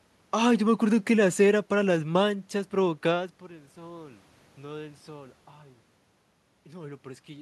Ay, yo me acuerdo que la cera para las manchas provocadas por el sol, no del sol. Ay, no, lo peor es que